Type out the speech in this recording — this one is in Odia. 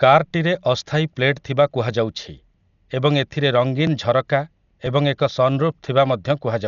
କାର୍‌ଟିରେ ଅସ୍ଥାୟୀ ପ୍ଲେଟ୍ ଥିବା କୁହାଯାଉଛି ଏବଂ ଏଥିରେ ରଙ୍ଗୀନ୍ ଝରକା ଏବଂ ଏକ ସନ୍ରୁଫ୍ ଥିବା ମଧ୍ୟ